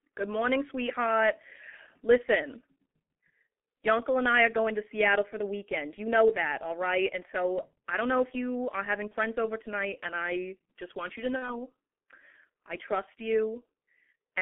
Good morning, sweetheart. Listen, your uncle and I are going to Seattle for the weekend. You know that, all right? And so I don't know if you are having friends over tonight, and I just want you to know I trust you.